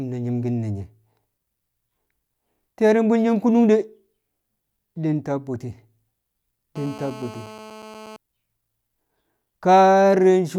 ne̱ nyi̱mki̱n ye̱, ti̱yẹru̱mbu̱l nye̱ kunun de̱ di̱ tab bu̱ti̱ di̱ tab bu̱ti̱ ka di̱re̱ coo